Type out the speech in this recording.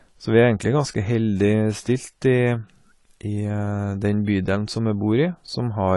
Så vi er egentlig ganske heldig stilt i i den bydelen som jeg bor i, som har